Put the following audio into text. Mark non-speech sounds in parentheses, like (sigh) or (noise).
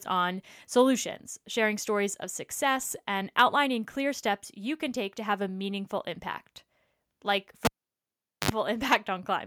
on solutions, sharing stories of success, and outlining clear steps you can take to have a meaningful impact. Like, for meaningful (laughs) impact on climate.